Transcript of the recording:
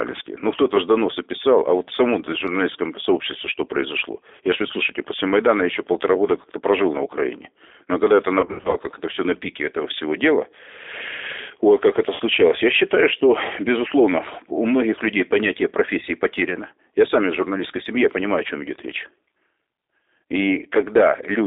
сталинский, ну, кто-то же доносы писал, а вот самому журналистском сообществе что произошло? Я же, слушайте, после Майдана я еще полтора года как-то прожил на Украине. Но когда это наблюдал, как это все на пике этого всего дела, вот как это случалось. Я считаю, что, безусловно, у многих людей понятие профессии потеряно. Я сам из журналистской семьи, я понимаю, о чем идет речь. И когда люди,